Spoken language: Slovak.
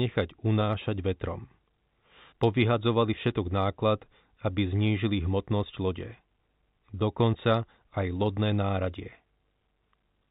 nechať unášať vetrom. Povyhadzovali všetok náklad, aby znížili hmotnosť lode. Dokonca aj lodné náradie.